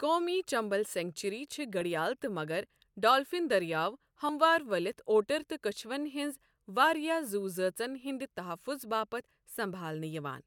قومی چمبل سینکچری چھِ گھڑیال تہٕ مگر، ڈالفن دٔریاو ، ہموار ؤلِتھ اوٹر تہٕ کچھوَن ہٕنٛز واریٛاہ زوٗزٲژَن ہٕنٛدِ تحفظ باپتھ سنٛبھالنہٕ یِوان۔